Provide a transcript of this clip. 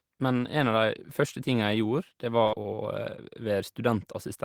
Men en av de første tinga jeg gjorde, det var å være studentassistent